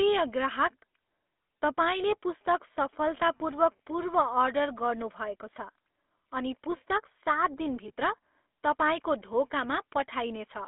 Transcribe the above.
प्रिय ग्राहक! तपाईँले पुस्तक सफलतापूर्वक पूर्व अर्डर गर्नुभएको छ अनि पुस्तक सात दिनभित्र तपाईँको ढोकामा पठाइनेछ।